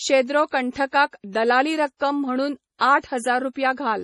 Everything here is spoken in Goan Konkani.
शेद्रो कंठकाक दलाली रक्कम म्हणून आठ हजार रुपया घाल